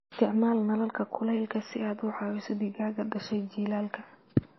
Isticmaal nalalka kulaylka si aad u caawiso digaagga dhashay jiilaalka.